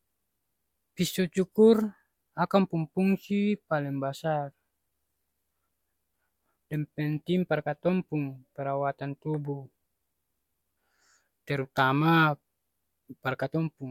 Piso cukur akang pung fungsi paleng basar, deng penting par katong pung perawatan tubuh. Terutama par katong pung